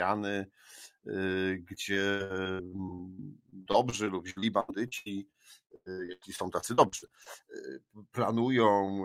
e, gdzie mm, dobrzy lub źli bandyci, e, jeśli są tacy dobrzy, planują